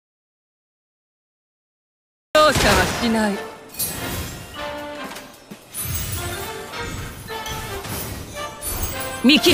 容赦はしない。見切